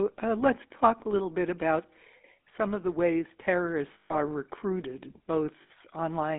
uh, let's talk a little bit about some of the ways terrorists are recruited, both online